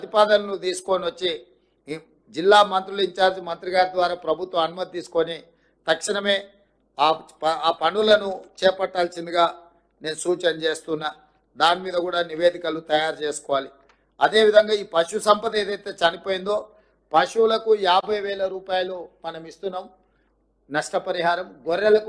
ప్రతిపాదనలు తీసుకొని వచ్చి జిల్లా మంత్రులు ఇన్ఛార్జ్ మంత్రి గారి ద్వారా ప్రభుత్వం అనుమతి తీసుకొని తక్షణమే ఆ పనులను చేపట్టాల్సిందిగా నేను సూచన చేస్తున్నా దాని మీద కూడా నివేదికలు తయారు చేసుకోవాలి అదేవిధంగా ఈ పశు సంపద ఏదైతే చనిపోయిందో పశువులకు యాభై వేల రూపాయలు మనం ఇస్తున్నాం నష్టపరిహారం గొర్రెలకు